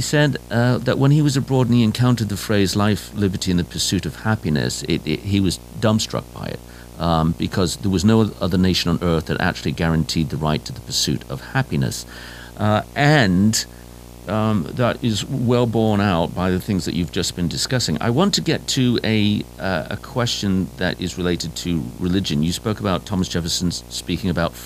said uh, that when he was abroad and he encountered the phrase life, liberty, and the pursuit of happiness, it, it, he was dumbstruck by it um, because there was no other nation on earth that actually guaranteed the right to the pursuit of happiness. Uh, and um, that is well borne out by the things that you've just been discussing. I want to get to a uh, a question that is related to religion. You spoke about Thomas Jefferson speaking about